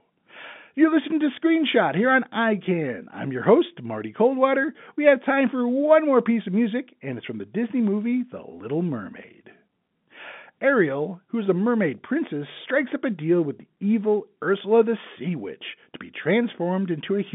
You're listening to Screenshot here on ICAN. I'm your host, Marty Coldwater. We have time for one more piece of music, and it's from the Disney movie The Little Mermaid. Ariel, who is a mermaid princess, strikes up a deal with the evil Ursula the Sea Witch to be transformed into a